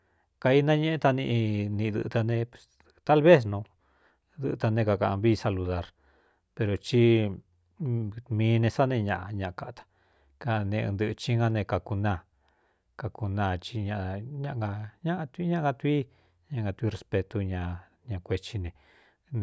kainañeꞌe tá níꞌi niꞌi dɨta neɨtalvéd no dɨta ne kakāꞌan vií saludar pero címii ne sa neé ñaꞌa ñaꞌa kata ka ne ɨɨn dɨ̄chin ná ne kākūnáa kakunaa i ññatui ñaa nga tuí ña nga tuí respetú ña ña kuethí ne ne